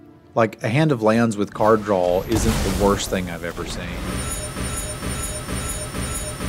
like a hand of lands with card draw isn't the worst thing I've ever seen.